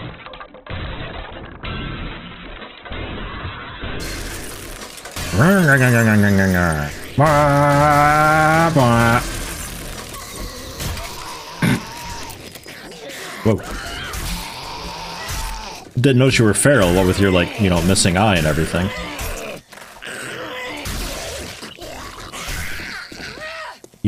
Bah, bah. Whoa. Didn't notice you were feral, what with your, like, you know, missing eye and everything.